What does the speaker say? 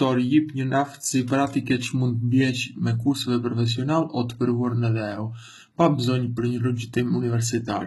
sektorë lîpënjën aftësi praktike çë mund të blèc me kurseve profesionale o të përvuar në dhêu, pa bëzonj për një rrugëtim universitar.